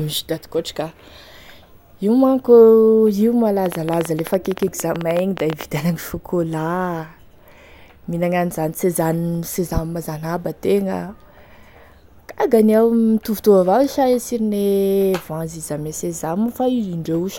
misy da atokotry ka, io manko io malazalaza lefa akaiky examen igny da ividianako chocolat, mihinagny an'izany sesan- sésame zany aby antegna, gaga an'iaho, mitovitovy avao e sha sirone voanjo izy ame sésame fa indreo io